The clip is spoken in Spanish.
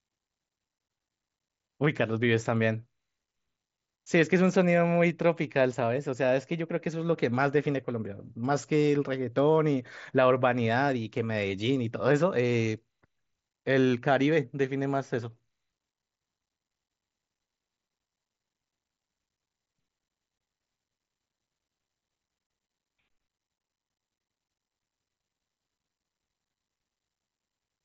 Uy, Carlos Vives también. Sí, es que es un sonido muy tropical, ¿sabes? O sea, es que yo creo que eso es lo que más define Colombia. Más que el reggaetón y la urbanidad y que Medellín y todo eso, eh, el Caribe define más eso.